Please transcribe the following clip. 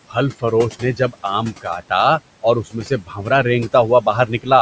پھل فروش نے جب آم کاٹا اور اس میں سے بھونرا رینگتا ہوا باہر نکلا